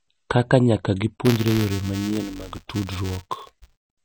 Kaka nyaka gipuonjre yore manyien mag tudruok